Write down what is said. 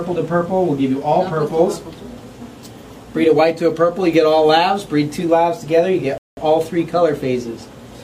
to purple will give you all purples. Breed a white to a purple, you get all lavs. Breed two lavs together, you get all three color phases. So